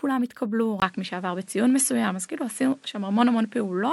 כולם התקבלו, רק מי שעבר בציון מסוים, אז כאילו עשינו שם המון המון פעולות